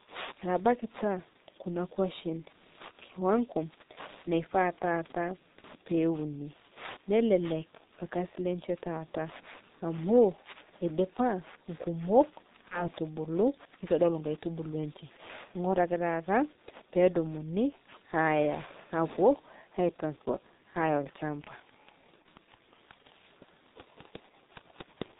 keeta kuna kwashen kiwango naifaa taata peuni nelelek orkasi lenye taata amu idipa irkumok atubulu ituedol nkaitubulu enyenak ore ake tata pedumuni nepuoi ai transport aya olchamba